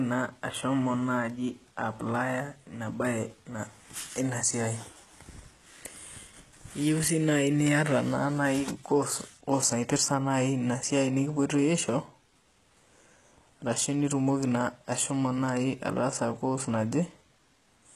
ashomo aiplaya inasiai iyieu si niata kos naipirta inasia nikipoitoi aisho ashu ilo naai aas kos naje